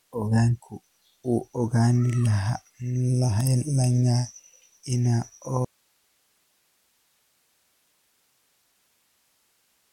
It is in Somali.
go'aanka u oggolaanayay